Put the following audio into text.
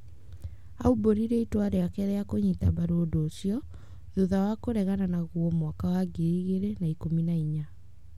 Aumbũrire itua rĩake rĩa kũnyita mbaru ũndu ũcio, thutha wa kũregana naguo mwaka wa 2014.